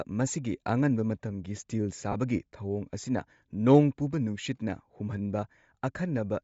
ꯃꯁꯤꯒꯤ ꯑꯉꯟꯕ ꯃꯇꯝꯒꯤ ꯁ꯭ꯇꯤꯜ ꯁꯥꯕꯒꯤ ꯊꯧꯋꯣꯡ ꯑꯁꯤꯅ ꯅꯣꯡ ꯄꯨꯕ ꯅꯨꯡꯁꯤꯠꯅ ꯍꯨꯝꯍꯟꯕ ꯑꯈꯟꯅꯕ